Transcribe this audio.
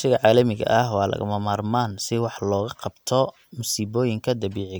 caalamiga ah waa lagama maarmaan si wax looga qabto masiibooyinka dabiiciga